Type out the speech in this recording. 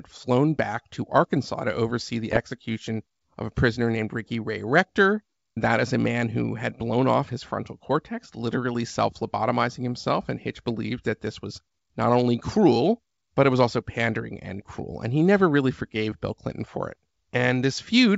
flown back to Arkansas to oversee the execution of a prisoner named Ricky Ray Rector that is a man who had blown off his frontal cortex, literally self lobotomizing himself, and Hitch believed that this was not only cruel, but it was also pandering and cruel, and he never really forgave Bill Clinton for it. And this feud